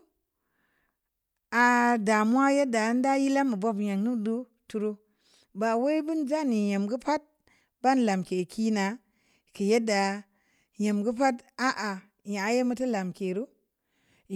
aah damuwa ambe ya nda yil ambe, bob yam ning deu tuu ruu, baa wai beun jan ya yam geu pat, ban lamke kiinaa, keu yedda, yam geu pat, aah nyaye, meu teu lamke ruu, ii